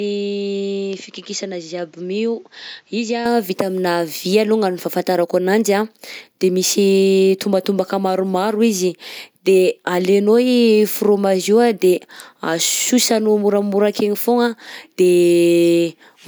karahan'ny fikikisana ziaby mi io, izy anh de vita aminà vy alongany ny fahafanatarako ananjy anh de misy tombatombaka maromaro izy. _x000D_ De alainao i frômazy io anh de asosanao moramora akegny foagna de